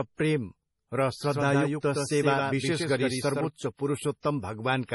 प्रेम र श्रद्धयुक्त सेवा विशेष गरी सर्वोच्च पुरुषोत्तम भगवान्का